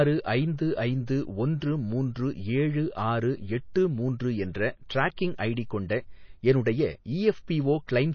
ஆறு ஐந்து ஐந்து ஒன்று மூன்று ஏழு ஆறு எட்டு மூணு என்ற ட்ராக்கிங் ஐடி கொண்ட என்னுடைய இஎஃப்பிஓ க்ளெய்ம்